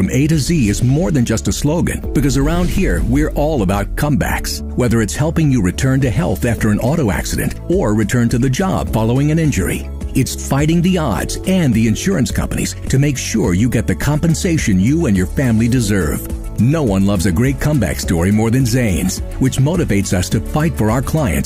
A to Z is more than just a slogan, because around here, we're all about comebacks. Whether it's helping you return to health after an auto accident or return to the job following an injury, it's fighting the odds and the insurance companies to make sure you get the compensation you and your family deserve. No one loves a great comeback story more than Zane's, which motivates us to fight for our clients